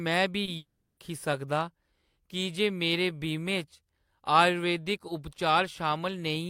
! में बी इ'यै आखी सकदा की जे मेरे बीमे च आयुर्वेदिक उपचार शामल नेईं